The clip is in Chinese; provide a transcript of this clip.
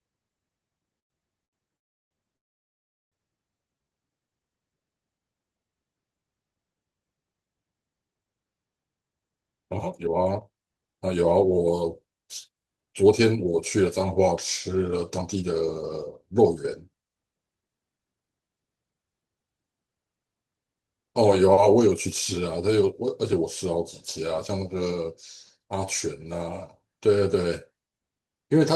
啊有啊啊有啊，我昨天我去了彰化，吃了当地的肉圆。哦，有啊，我有去吃啊，这有我，而且我吃了好几家，像那个阿全呐、对对对，因为他